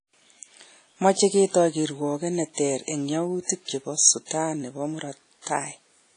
Meche ketoi kirwoget ne ter eng yautik chebo Sutan nebo murot tai